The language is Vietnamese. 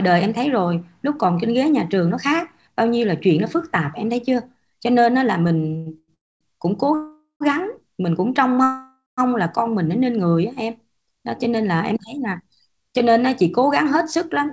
đời em thấy rồi lúc còn trên ghế nhà trường nó khác bao nhiêu là chuyện nó phức tạp em thấy chưa cho nên nó là mình cũng cố gắng mình cũng trông mong là con mình nó nên người á em đó cho nên là em thấy là cho nên á, chị cố gắng hết sức lắm